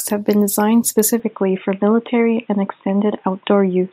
have been designed specifically for military and extended outdoor use.